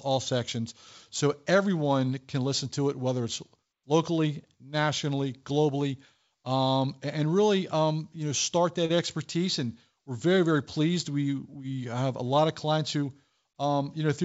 all sections so everyone can listen to it, whether it's locally, nationally, globally, um, and really um, you know start that expertise. And we're very very pleased. We we have a lot of clients who um, you know through